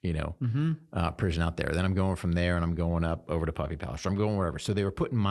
you know, mm-hmm. uh, prison out there. Then I'm going from there and I'm going up over to Puppy Palace. I'm going wherever. So they were putting